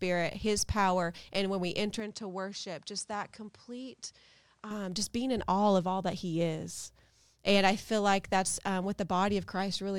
Spirit, His power. And when we enter into worship, just that complete, um, just being in awe of all that He is. And I feel like that's um, what the body of Christ really